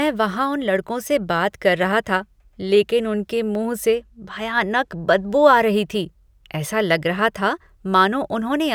वहां उन लड़कों से बात कर रहा था लेकिन उनकी मुँह से भयानक बदबू आ रही थी। ऐसे लग रहा था मानो उन्होंने